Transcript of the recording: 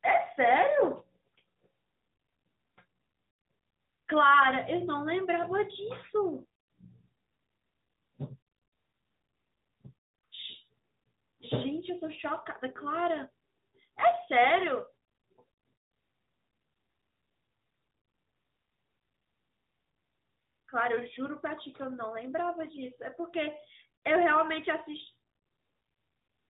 É sério? Clara, eu não lembrava disso. Sh- Gente, eu tô chocada. Clara, é sério? Clara, eu juro pra ti que eu não lembrava disso. É porque eu realmente assisti.